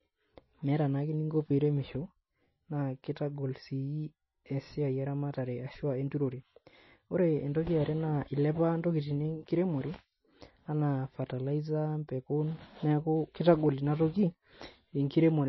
meeta naake eninko piremisho naa kitagol sii esiai eramatare ashua enturore ore entoki iare naa ilepa intokitin enkiremore anaa fertilizer empeku neeku kitagol inatoki enkiremore